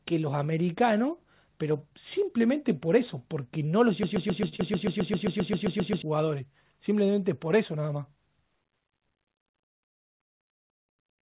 que los americanos, pero simplemente por eso, porque no los llevan jugadores, simplemente por eso nada más,